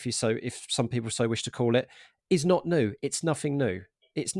you so, if some people so wish to call it, is not new. It's nothing new. It's